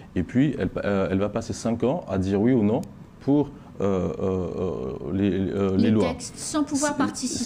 et puis elle, elle va passer 5 ans à dire oui ou non pour euh, euh, euh, les, les, les, sans pouvoir participer.